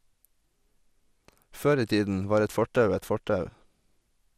Før i tiden var et fortau et fortau.